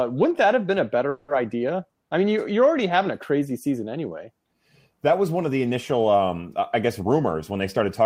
wouldn't that have been a better idea? I mean, you, you're already having a crazy season anyway that was one of the initial, um, I guess, rumors when they started